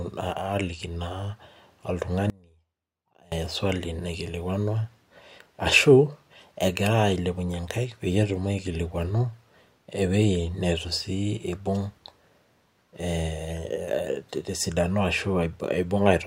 aliki naa oltung'ani swali naikilikuanua ashu egira ailepunye nkaik peyie etum aikilikuanu ewuji sii neitu eibung ee tesidano ashuu ebung